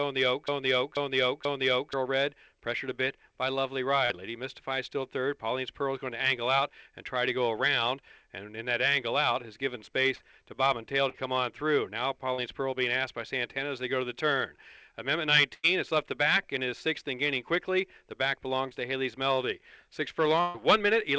Girl Red, pressured a bit by Lovely Ride. Lady Mystify still third. Pauline's Pearl is going to angle out and try to go around. And in that angle out has given space to Bob and Tail to come on through. Now Pauline's Pearl being asked by Santana as they go to the turn. Amendment 19 is left the back and is sixth and gaining quickly. The back belongs to Haley's Melody. Six furlongs, 1 minute,